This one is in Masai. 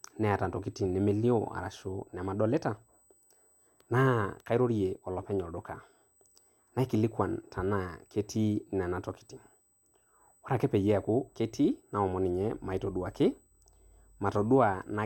neeta intokitin nemelio arashu namadolita naa kairorie olopeny' olduka naikilikuan tenaa ketii nena tokitin, ore ake peyie eeku etii naomon ninye maitoduaki, matoduaa